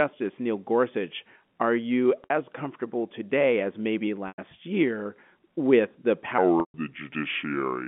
justice, Neil Gorsuch, are you as comfortable today as maybe last year with the power the judiciary